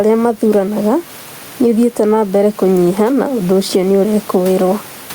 arĩa mathuranaga nĩ ũthiĩte na mbere kũnyiha na ũndũ ũcio nĩ ũrekũĩrwo.